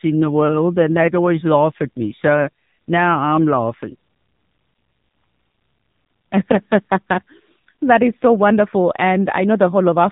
in the world, and they'd always laugh at me. So now I'm laughing. that is so wonderful. And I know the whole of